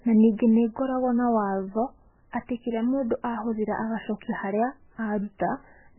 Na ningĩ nĩ ngoragwo na watho atĩ kĩrĩa mũndũ ahũthĩra agacokia harĩa aruta,